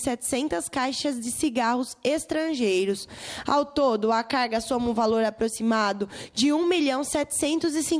700 caixas de cigarros carros estrangeiros. Ao todo, a carga soma um valor aproximado de 1 milhão 750